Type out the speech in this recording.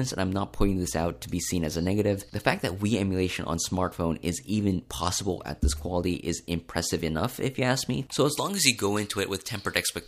and I'm not pointing this out to be seen as a negative. The fact that Wii emulation on smartphone is even possible at this quality is impressive enough if you ask me. So as long as you go into it with tempered